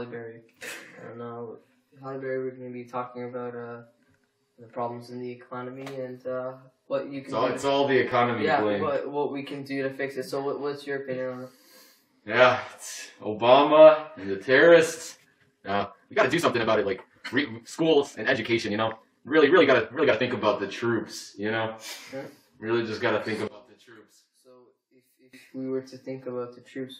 Berry. and uh, Halle Berry, we're going to be talking about uh, the problems in the economy and uh, what you can. It's all, it's all the economy. Yeah, blame. What, what we can do to fix it. So, what, what's your opinion on it? Yeah, it's Obama and the terrorists. Uh, we got to do something about it, like re- schools and education. You know really, really gotta, really gotta think about the troops. You know, Yeah. really just gotta think so, about the troops. So, if if we were to think about the troops,